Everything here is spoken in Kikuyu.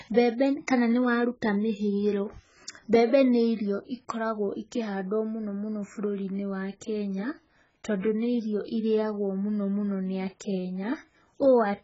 mbembe kana nĩwarũta mĩhĩro. Mbembe nĩ irio ikoragwo ikahandwa mũno bũrũri inĩ wa Kenya tondũ nĩ irio irĩagwo mũno mũno nĩ akenya ũ